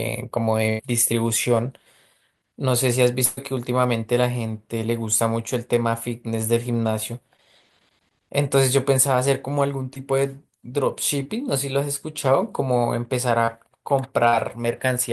como de distribución. No sé si has visto que últimamente la gente le gusta mucho el tema fitness del gimnasio. Entonces yo pensaba hacer como algún tipo de dropshipping, no sé si lo has escuchado, como empezar a comprar mercancía